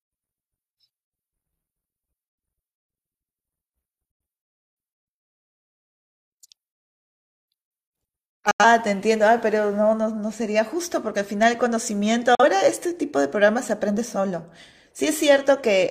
Ah, te entiendo, ah, pero no, no, no sería justo porque al final el conocimiento, ahora este tipo de programas se aprende solo. Sí es cierto que